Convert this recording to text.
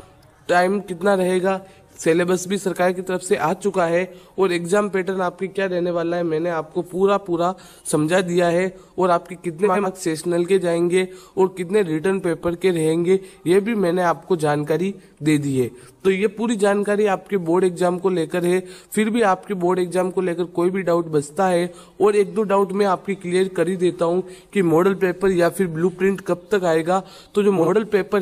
time कितना रहेगा syllabus भी सरकार की तरफ से आ चुका है और एग्ज़ाम पैटर्न आपके क्या रहने वाला है मैंने आपको पूरा पूरा समझा दिया है और आपके कितने मार्क्स सेशनल के जाएंगे और कितने रिटर्न पेपर के रहेंगे ये भी मैंने आपको जानकारी दे दी है तो ये पूरी जानकारी आपके बोर्ड एग्ज़ाम को लेकर है फिर भी आपके बोर्ड एग्ज़ाम को लेकर कोई भी डाउट बचता है और एक दो डाउट मैं आपकी क्लियर कर ही देता हूँ कि मॉडल पेपर या फिर ब्लू कब तक आएगा तो जो मॉडल पेपर